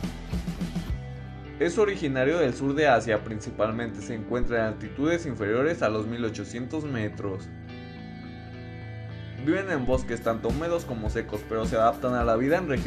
Es originario del sur de Asia, principalmente se encuentra en altitudes inferiores a los 1800 metros. Viven en bosques tanto húmedos como secos, pero se adaptan a la vida en